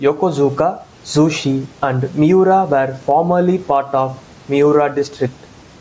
Yokosuka, Zushi and Miura were formerly part of Miura District.